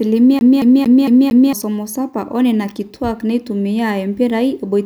asilimia 37% oonena kituaak neitumia impirai